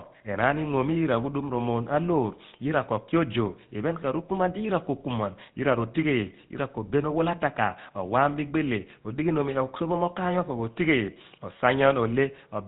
enaan inmoom iyira ghudum roomoon a loor yira ko ki ojoo iphen ku arukumuuan diyira kokumuan yira rotigheel yira kobeen owhole a taka owaam digbele osophom okaiay pho popho otigheel osanyoon oleh osa